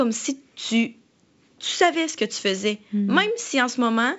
comme si tu, tu savais ce que tu faisais. Hmm. Même si en ce moment,